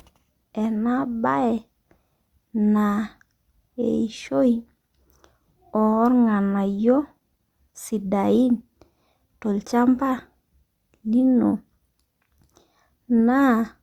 ena bae na eishoi oo irng'anayio sidain to lchamba lino naa